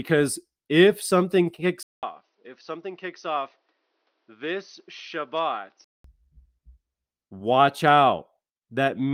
Because if something kicks off, if something kicks off this Shabbat, watch out that